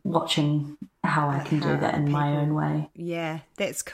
watching how I can do that in my own way. Yeah, that's